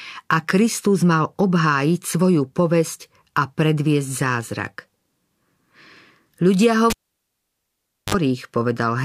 a Kristus mal obhájiť svoju povesť a predviesť zázrak. Ľudia hovoria, chorých, povedal